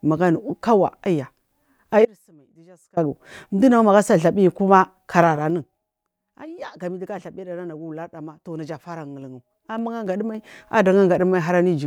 kawu aya ayirsuma sugagu mdunagum magasathabiyayi kuma aya gami dugu athabiyadara nagu ulardama najatara gulgu aman agadumai adangadumai haranu ijin